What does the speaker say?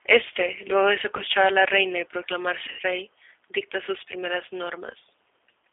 Este, luego de secuestrar a la Reina y proclamarse rey, dicta sus primeras normas.